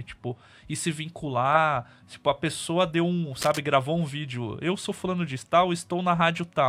Tipo, e se vincular. Tipo, a pessoa deu um. Sabe, gravou um vídeo. Eu sou fulano de tal, estou na rádio tal.